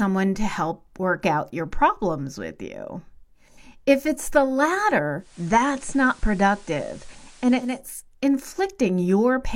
someone to help work out your problems with you? If it's the latter, that's not productive and it's inflicting your